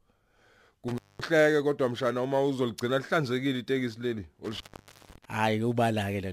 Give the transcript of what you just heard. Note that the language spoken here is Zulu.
kungakuhleke kodwa mshana uma uzoligcina lihlanzekile itekisi leli hayi ubala-ke lelo